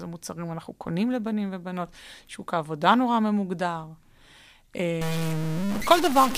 איזה מוצרים אנחנו קונים לבנים ובנות, שוק העבודה נורא ממוגדר. אמ, כל דבר